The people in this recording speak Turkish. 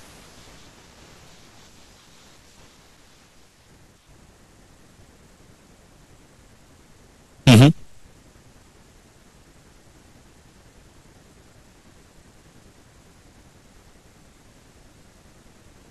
Hı hı.